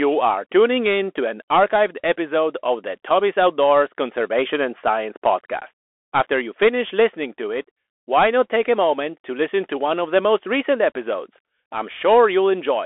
You are tuning in to an archived episode of the Tommy's Outdoors Conservation and Science podcast. After you finish listening to it, why not take a moment to listen to one of the most recent episodes? I'm sure you'll enjoy